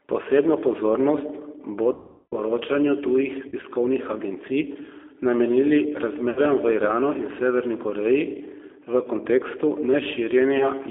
Posebno pozornost bodo poročanju tujih tiskovnih agencij namenili razmeram v Iranu in Severni Koreji v kontekstu neširjenja